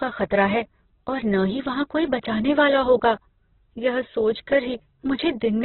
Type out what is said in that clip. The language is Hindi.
का ख़तरा है और न ही वहाँ कोई बचाने वाला होगा, यह सोच कर ही मुझे दिन